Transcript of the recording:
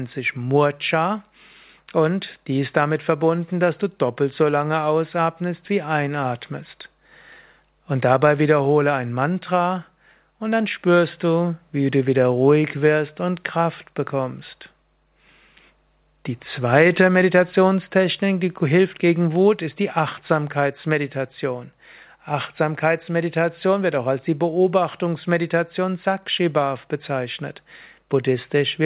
sich Murcha. Und die ist damit verbunden, dass du doppelt so lange ausatmest wie einatmest. Und dabei wiederhole ein Mantra und dann spürst du, wie du wieder ruhig wirst und Kraft bekommst. Die zweite Meditationstechnik, die hilft gegen Wut, ist die Achtsamkeitsmeditation. Achtsamkeitsmeditation wird auch als die Beobachtungsmeditation Sakshibhav bezeichnet, buddhistisch